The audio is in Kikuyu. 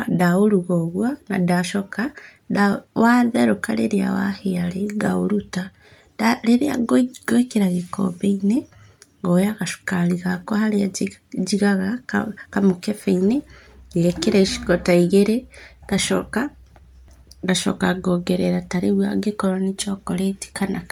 ndaũruga ũguo na ndacoka watherũka rĩrĩa wahĩa rĩ, ngaũruta. Rĩrĩa ngwĩkĩra gĩkombe-inĩ, ngoya gacukari gakwa harĩa njigaga kamũkembe-inĩ ngekĩra iciko ta igĩrĩ, gacoka ngongerera ta rĩu angĩkorwo ni chocolate kana